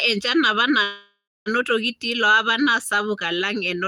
enchan apa nanotoki tilo apa naa sapuk alang